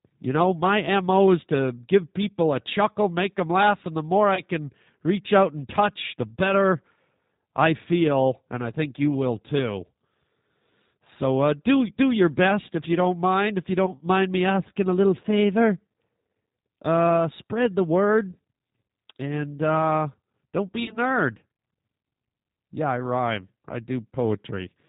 You know, my MO is to give people a chuckle, make them laugh, and the more I can reach out and touch, the better I feel, and I think you will too. So uh, do do your best if you don't mind. If you don't mind me asking a little favor, uh, spread the word, and uh, don't be nerd. Yeah, I rhyme. I do poetry.